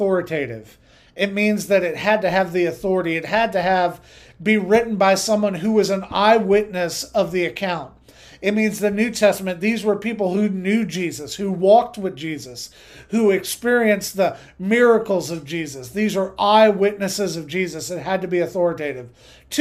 authoritative. It means that it had to have the authority. It had to have be written by someone who was an eyewitness of the account. It means the New Testament, these were people who knew Jesus, who walked with Jesus, who experienced the miracles of Jesus. These are eyewitnesses of Jesus. It had to be authoritative.